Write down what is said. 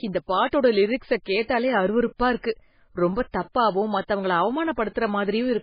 இந்த பாட்டோட லிரிக்ஸை கேட்டாலே அருவருப்பா இருக்கு. ரொம்ப தப்பாவும் மத்தவங்கள அவமானப்படுத்துற மாதிரியும்